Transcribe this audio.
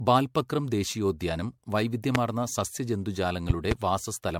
ബാൽപക്രം ദേശീയോദ്യാനം വൈവിധ്യമാർന്ന സസ്യജന്തുജാലങ്ങളുടെ വാസസ്ഥലമാണ്.